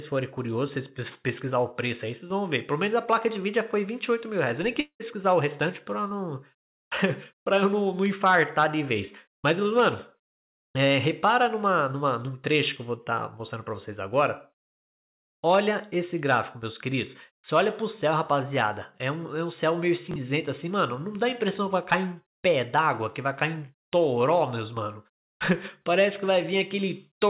forem curiosos, vocês pesquisar o preço aí, vocês vão ver. Pelo menos a placa de vídeo já foi 28 mil reais. Eu nem quis pesquisar o restante para não para eu não, não, infartar de vez. Mas, mano, é, repara numa, numa, num trecho que eu vou estar tá mostrando para vocês agora. Olha esse gráfico, meus queridos. Você olha pro céu, rapaziada. É um, é um céu meio cinzento assim, mano. Não dá a impressão que vai cair um pé d'água, que vai cair um toró, meus mano. Parece que vai vir aquele